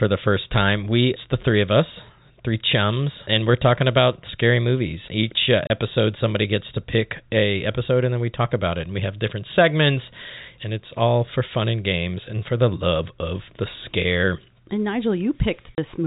for the first time, we it's the three of us three chums, and we're talking about scary movies. Each uh, episode, somebody gets to pick a episode, and then we talk about it. And we have different segments, and it's all for fun and games and for the love of the scare. And Nigel, you picked this